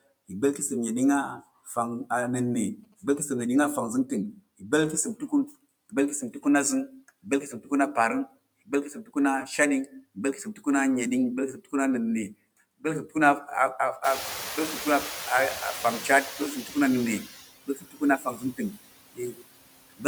ìgbá̱l ka̱ ìsəm nnəɗing annəna̱, ìgbá̱l ka̱ ìsəm nnəɗing afangzəngtəng, ìgbá̱l ka̱ ìsəm tukun, ìgbá̱l ka̱ ìsəm tukun aza̱ng, ìgbá̱l ka̱ ìsəm tukun aparəm, ìgbá̱l ka̱ ìsəm tukun ashatɗing, ìgbá̱l ka̱ ìsəm tukun annəɗing, ìgbá̱l ka̱ ìsəm tukun atukun, ìgbá̱l ka̱ ìsəm tukun akpa̱ɗing, ìgbá̱l ka̱ ìsəm tukun afangshat, ìgbá̱l ka̱ ìsəm tukun annəna̱, ìgbá̱l ka̱ ìsəm tukun afangzəngtəng, ìgbá̱l